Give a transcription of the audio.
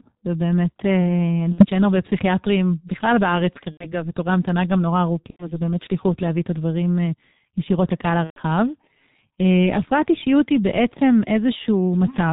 ובאמת, אה, אני שאין הרבה פסיכיאטרים בכלל בארץ כרגע, ותורי המתנה גם נורא ארוכים, זה באמת שליחות להביא את הדברים אה, ישירות לקהל הרחב. אה, הפרעת אישיות היא בעצם איזשהו מצב